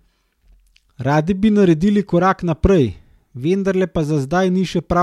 Radi bi naredili korak naprej, vendarle pa za zdaj ni še